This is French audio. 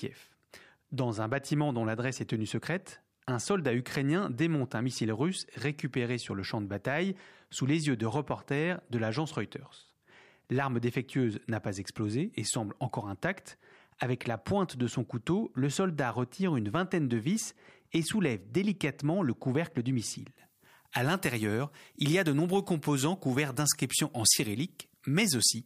Kiev. Dans un bâtiment dont l'adresse est tenue secrète, un soldat ukrainien démonte un missile russe récupéré sur le champ de bataille sous les yeux de reporters de l'agence Reuters. L'arme défectueuse n'a pas explosé et semble encore intacte. Avec la pointe de son couteau, le soldat retire une vingtaine de vis et soulève délicatement le couvercle du missile. À l'intérieur, il y a de nombreux composants couverts d'inscriptions en cyrillique, mais aussi,